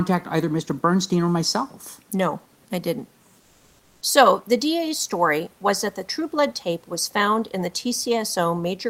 contact either Mr. Bernstein or myself? No, I didn't. So, the DA's story was that the Trueblood tape was found in the TCSO Major